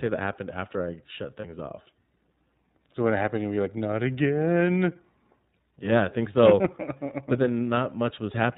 say that happened after I shut things off. So when it happened, you were like, "Not again." Yeah, I think so. but then not much was happening